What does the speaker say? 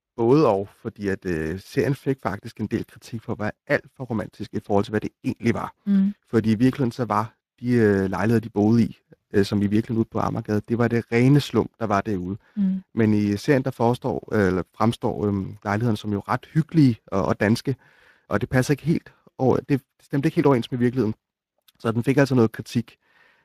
både og, fordi at øh, serien fik faktisk en del kritik for at være alt for romantisk i forhold til, hvad det egentlig var. Mm. Fordi i virkeligheden så var de øh, lejligheder, de boede i, øh, som i virkeligheden ude på Amagergade, det var det rene slum, der var derude. Mm. Men i serien, der forestår, øh, eller fremstår øh, lejlighederne som jo ret hyggelige og, og danske, og det passer ikke helt over, det, det stemte ikke helt overens med virkeligheden. Så den fik altså noget kritik.